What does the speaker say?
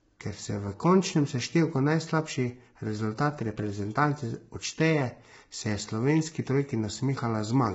Ker se v končnem seštevku najslabši rezultat reprezentance odšteje, se je slovenski trojki nasmihala zmaga.